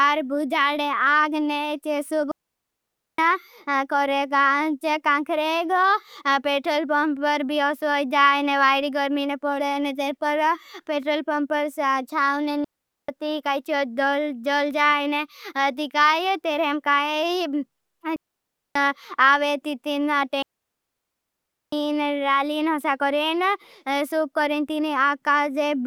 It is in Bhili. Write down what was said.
वार भुजाडे आग ने चे सूब कोरे कांक्रेक तो पेटरल पम्पर भी अउसोझाय ने वाएरी गर्मी ने पड़े ने तेर पर पेटरल पम्पर बीशाव ने थी खाई। चोड़ जल जाएने ति काई तेरेम काई काई। आवे तीना टेंकर पाणी ने रालेन होसा करेन। ना सुब करेन तीन आग काजे